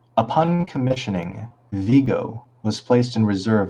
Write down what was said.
Upon commissioning, "Vigo" was placed in Reserve